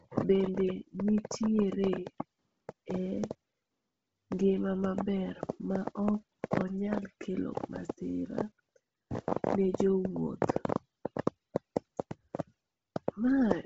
bende nitiere e ngima maber ma ok nyal kelo masira ne jo wuoth. Mae